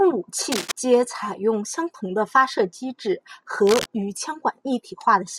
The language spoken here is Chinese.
种武器皆采用相同的发射机制和与枪管一体化的消